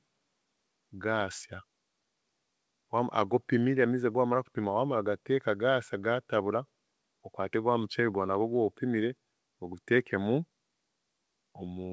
gaasa waama ag’opimire amiizi agu waamara kupima, waamara kugateeka gaasa gaatabura, okwate gwa muceeri gwawe nagwe ogu woopimire, oguteekemu omu-